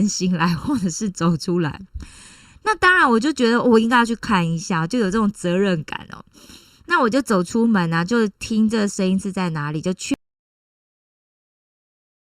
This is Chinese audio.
醒来，或者是走出来。那当然，我就觉得我应该要去看一下，就有这种责任感哦。那我就走出门啊，就听这声音是在哪里，就确